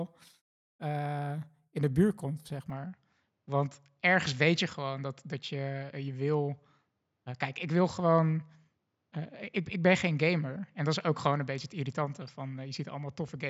eh, in de buurt komt, zeg maar. Want ergens weet je gewoon dat, dat je je wil. Eh, kijk, ik wil gewoon eh, ik, ik, ben geen gamer. En dat is ook gewoon een beetje het irritante. Van, eh, je ziet allemaal toffe